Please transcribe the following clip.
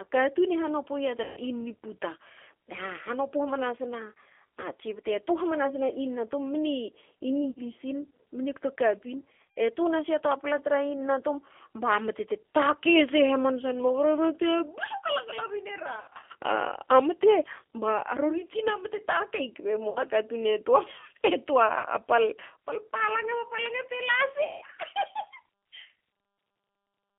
katun i hanopu i ya tra inna i puta. te hanopu hamanse a tsi bte, tu hamanasna inna tum. mni nilisin mni kto kapin. E tu nasin a toa pla tra inna ba mte te takei sei hamansa nma ba rebna te bsu kla kla binere ra mte. Ba rori tsin a mte takei kbe moa. katun e tu a pal palanga bu palanga te la seina